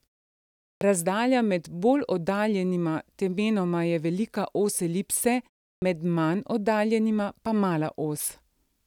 Razdalja med bolj oddaljenima temenoma je velika os elipse, med manj oddaljenima pa mala os.